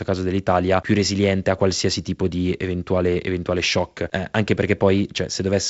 caso dell'Italia, più resiliente a qualsiasi tipo di eventuale, eventuale shock, eh, anche perché poi cioè, se dovesse